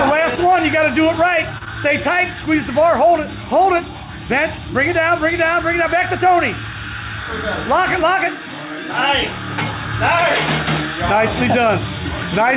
is the last one. You got to do it right. Stay tight. Squeeze the bar. Hold it. Hold it. Vent. Bring it down. Bring it down. Bring it down. Back to Tony. Lock it. Lock it. Nice. Nice. Nicely done.